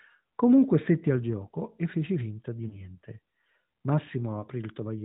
Comunque stetti al gioco e feci finta di niente. Massimo aprì il